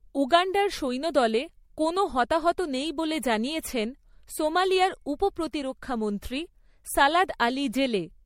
উগাণ্ডার সৈন্যদলে কোনও হতাহত নেই বলে জানিয়েছেন সোমালিয়ার উপ প্রতিরক্ষামন্ত্রী সালাদ আলি জেলে।